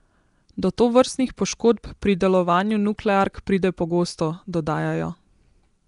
Do tovrstnih poškodb pri delovanju nukleark pride pogosto, dodajajo.